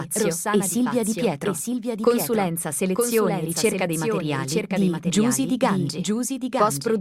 Rossana Di Fazio e Silvia Di Pietro. Consulenza, selezione e ricerca dei materiali di Giusi Di Gangi.